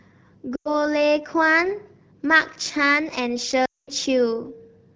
Goh Lay Kuan Mark Chan and Shirley Chew